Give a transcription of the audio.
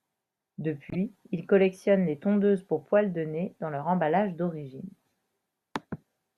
Depuis, il collectionne les tondeuses pour poils de nez dans leur emballage d'origine.